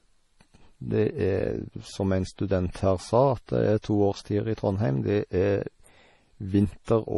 Det er som en student her sa, at det er to årstider i Trondheim, det er vinter